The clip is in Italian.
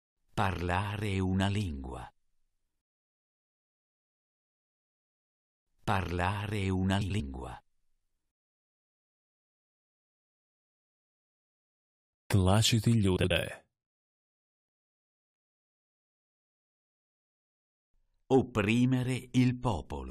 Parlare una lingua. parlare una lingua. Тлачити люди. Opprimere il popolo.